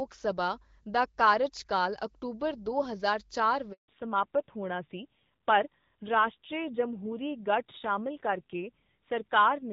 ਸਭਾ ਦਾ ਕਾਰਜਕਾਲ ਅਕਤੂਬਰ ਦੋ ਹਜ਼ਾਰ ਚਾਰ ਵਿੱਚ ਸਮਾਪਤ ਹੋਣਾ ਸੀ, ਪਰ ਰਾਸ਼ਟਰੀ ਜਮਹੂਰੀ ਗੱਠ ਸ਼ਾਮਿਲ ਕਰਕੇ ਸਰਕਾਰ